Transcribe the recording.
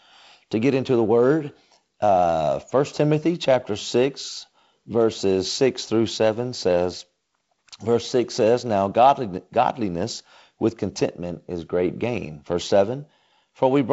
to get into the Word. Uh, 1 Timothy chapter six, verses six through seven says, verse six says, "Now godliness with contentment is great gain." Verse seven, "For we